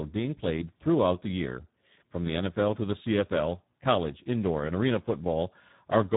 being played throughout the year. From the NFL to the CFL, college, indoor, and arena football, our